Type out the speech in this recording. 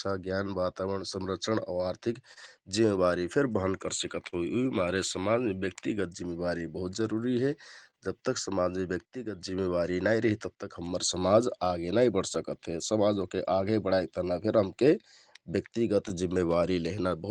ज्ञान, बाताबरण संरक्षण आउ आर्थिक जिम्मेवारी फेर बहन करसिकत होइ । उहिमारे समाजमे ब्यक्तिगत जिम्मेवारी बहुत जरुरी हे जबतक समाजमे ब्यक्तिगत जिम्मेवारी नाइ रिहि तब तक हम्मर समाज आगे नाइ बढसकत हे । समाज ओहके आगे बढाइक तहना फेर हमके ब्यक्तिगत जिम्मेवारी लहना